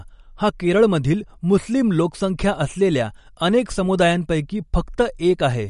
हा केरळमधील मुस्लिम लोकसंख्या असलेल्या अनेक समुदायांपैकी फक्त एक आहे.